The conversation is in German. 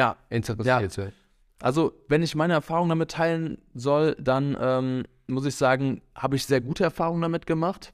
ja. Interessierte. Ja. Also, wenn ich meine Erfahrungen damit teilen soll, dann ähm, muss ich sagen, habe ich sehr gute Erfahrungen damit gemacht,